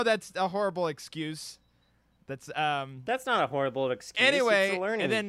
that's a horrible excuse. That's um. That's not a horrible excuse. Anyway, and then